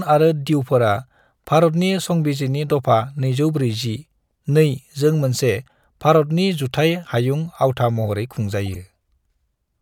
आरो दीवफोरा भारतनि संबिजिरनि दफा 240 (2) जों मोनसे भारतनि जुथाय हायुं आवथा महरै खुंजायो।